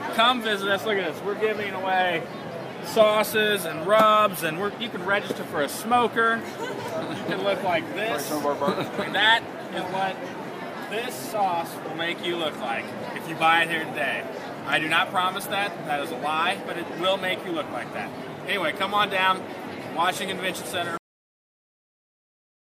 come visit us. Look at this, we're giving away sauces and rubs, and you can register for a smoker. You can look like this. that is what this sauce will make you look like if you buy it here today. I do not promise that. That is a lie, but it will make you look like that. Anyway, come on down. Washington Convention Center,